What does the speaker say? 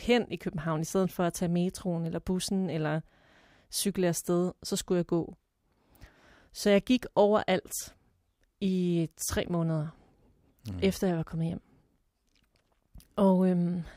hen i København, i stedet for at tage metroen eller bussen eller cykle afsted, så skulle jeg gå. Så jeg gik overalt i tre måneder, mm. efter jeg var kommet hjem. Og øhm,